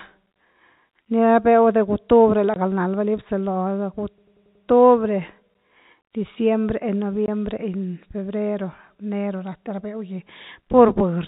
ni beu de octubre la galnal bili bzalo octubre, diciembre, en noviembre, en febrero, enero rate ra beugi pur bïï